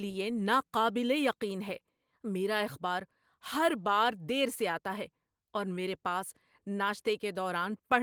لیے ناقابل یقین ہے! میرا اخبار ہر بار دیر سے آتا ہے، اور میرے پاس ناشتے کے دوران